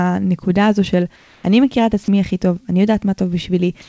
הנקודה הזו של אני מכירה את עצמי הכי טוב, אני יודעת מה טוב בשבילי,